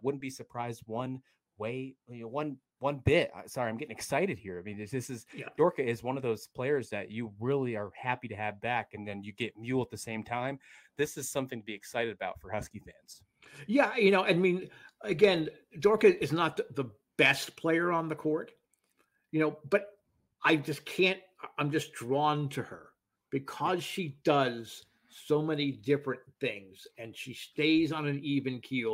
Wouldn't be surprised one way, you know, one one bit. Sorry, I'm getting excited here. I mean, this, this is yeah. Dorka is one of those players that you really are happy to have back, and then you get Muhl at the same time. This is something to be excited about for Husky fans. Yeah, you know, I mean, again, Dorka is not the best player on the court, you know, but I just can't, I'm just drawn to her because she does so many different things and she stays on an even keel.